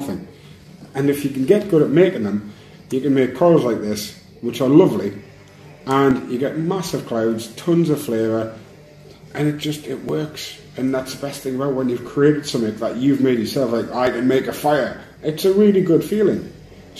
nothing. And if you can get good at making them, you can make coils like this, which are lovely, and you get massive clouds, tons of flavor, and it just it works. And that's the best thing about when you've created something that you've made yourself. Like I can make a fire. It's a really good feeling.